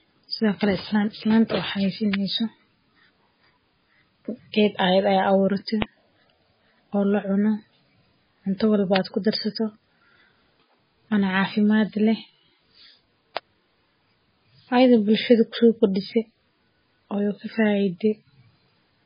sithokale islan islanta oo geed ayada aburate oo la cuno cunto walbo aad ku darsato ona cafimaad leh ayada oo bulshaada kuso kordise oo ka faide